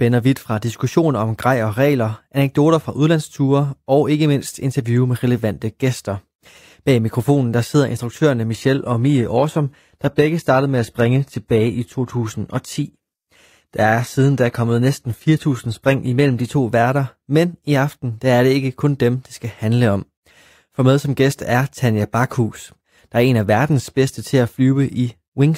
spænder vidt fra diskussioner om grej og regler, anekdoter fra udlandsture og ikke mindst interview med relevante gæster. Bag mikrofonen der sidder instruktørerne Michelle og Mie Årsom, der begge startede med at springe tilbage i 2010. Der er siden der er kommet næsten 4.000 spring imellem de to værter, men i aften der er det ikke kun dem, det skal handle om. For med som gæst er Tanja Bakhus, der er en af verdens bedste til at flyve i